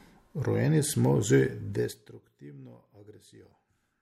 Rojeni smo z destruktivno agresijo.